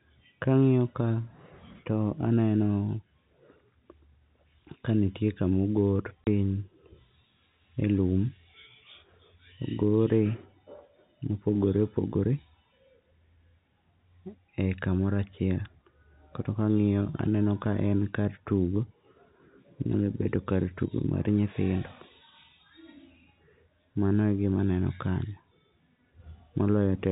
Ka ang'iyo ka to aneno ka nitie kamogor piny e lowo. Ogore mopogore opogore e kamoro achiel. Koro ka ang'iyo aneno ka en kar tugo. Onyalo bedo kar tugo mar nyithindo. Mano e gima aneno kanyo. Moloyo to